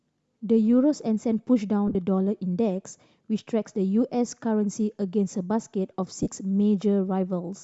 the euro's ascent pushed down the dollar index which tracks the U S currency against a basket of six major rivals